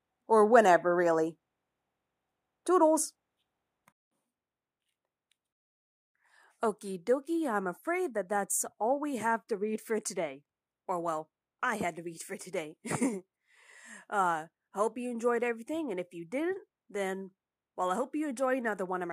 or whenever really. Doodles. Okie dokie, I'm afraid that that's all we have to read for today. Or, well, I had to read for today. uh, hope you enjoyed everything, and if you didn't, then, well, I hope you enjoy another one of my